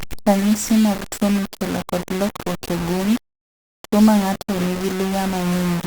Ranyisi mag tuo mikelo kod lokruok e gund, tuo mang'ato nigi luya mang'eny